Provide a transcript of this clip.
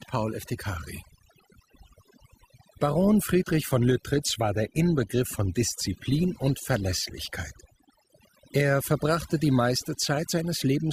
Paul Eftekari. Baron Friedrich von Lüttritz war der Inbegriff von Disziplin und Verlässlichkeit. Er verbrachte die meiste Zeit seines Lebens